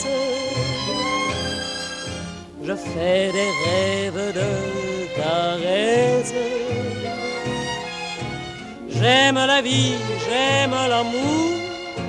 Je fais des rêves de caresse. J'aime la vie, j'aime l'amour.